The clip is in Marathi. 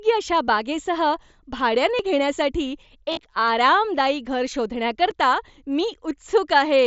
अशा बागेसह भाड्याने घेण्यासाठी एक आरामदायी घर शोधण्याकरता मी उत्सुक आहे.